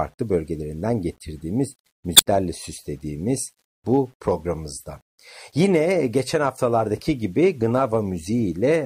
farklı bölgelerinden getirdiğimiz müziklerle süslediğimiz bu programımızda. Yine geçen haftalardaki gibi Gınava müziği ile